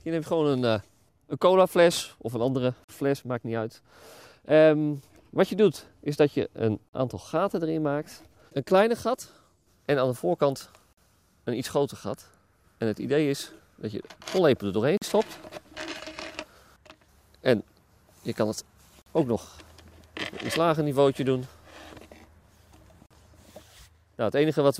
Je neemt gewoon een, eh, een cola fles of een andere fles, maakt niet uit. Ehm, wat je doet is dat je een aantal gaten erin maakt. Een kleine gat en aan de voorkant een iets groter gat. En het idee is dat je de pollepel er doorheen stopt. En je kan het ook nog een iets lager niveautje doen. Nou, het enige wat we